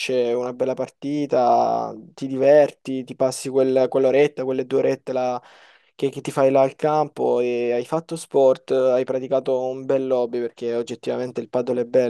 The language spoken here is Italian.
esce una bella partita, ti diverti, ti passi quel- quell'oretta, quelle due orette là che, che ti fai là al campo e hai fatto sport, hai praticato un bel hobby perché oggettivamente il padel è bello.